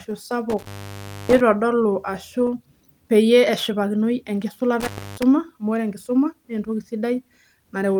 piitodolu ashu peyie eshipakinoi enkisulata enkisuma amu ore enkisuma naa entoki sidai nareu